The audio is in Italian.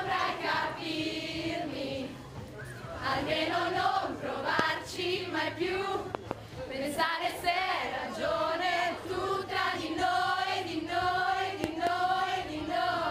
almeno non provarci mai più, pensare se hai ragione tu tra di noi, di noi, di noi, di noi.